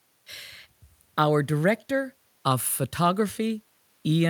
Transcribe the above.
Our director of photography, Ian